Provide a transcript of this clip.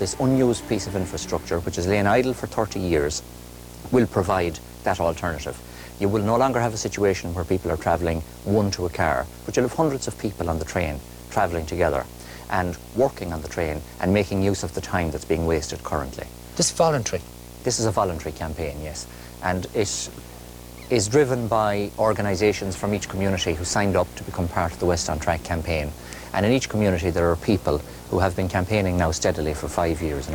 this unused piece of infrastructure, which has lain idle for 30 years, will provide that alternative. You will no longer have a situation where people are travelling one to a car, but you'll have hundreds of people on the train travelling together and working on the train and making use of the time that's being wasted currently. This voluntary? This is a voluntary campaign, yes. And it is driven by organisations from each community who signed up to become part of the West on Track campaign. And in each community there are people who have been campaigning now steadily for five years in